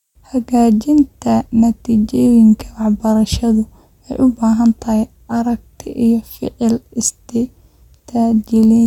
Hagaajinta natiijooyinka waxbarashadu waxay u baahan tahay aragti iyo ficil istiraatijiyadeed.